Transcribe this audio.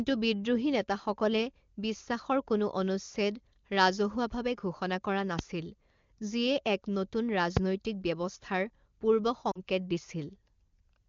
কিন্তু বিদ্ৰোহী নেতাসকলে বিশ্বাসৰ কোনো অনুচ্ছেদ ৰাজহুৱাভাৱে ঘোষণা কৰা নাছিল যিয়ে এক নতুন ৰাজনৈতিক ব্যৱস্থাৰ পূৰ্বসংকেত দিছিল।